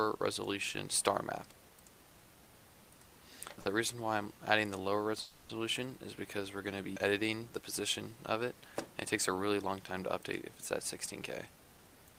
resolution star map. The reason why I'm adding the lower resolution is because we're going to be editing the position of it, and it takes a really long time to update if it's at 16K.